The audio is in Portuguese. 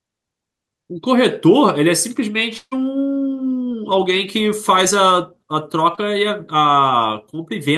Um corretor, ele é simplesmente um alguém que faz a, a troca e a, a compra e venda,